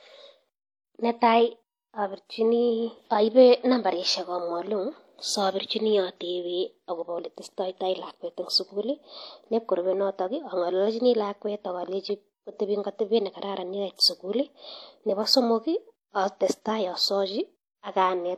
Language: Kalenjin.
Nee tai aibe nambarishek ab mwalimu si abirchini atebe agobo ole tesetai lakwet eng skuli neb korubei netok ii angolochini lakwet ak alechi kotebi eng atebet nee kararan ye kait skul nebo somok atestai asochi ak anet